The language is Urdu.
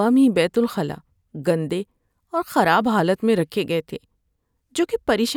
عوامی بیت الخلا گندے اور خراب حالت میں رکھے گئے تھے، جو کہ پریشانی